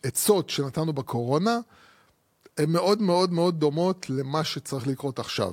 עצות שנתנו בקורונה, הן מאוד מאוד מאוד דומות למה שצריך לקרות עכשיו,